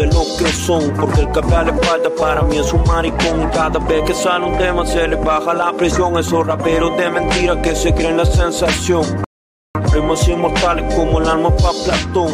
lo que son. Porque el que a la espalda para mí es un maricón. Cada vez que sale un tema se le baja la presión. Esos raperos de mentira que se creen la sensación. Primos inmortales como el alma pa' Platón.